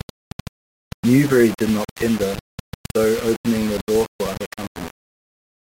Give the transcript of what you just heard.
Newbury did not tender, so opening the door for other companies.